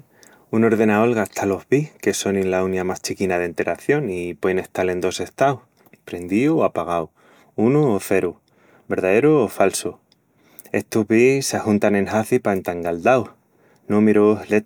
un ordenaol gasta los bits, que sonin la uniá más chiquina d'enteración, i puein estal en dos estaus: prendíu o apagau, unu o ceru, verdaeru o falsu. Estus bits s'ajuntan en hacis pa entangal daus: númirus,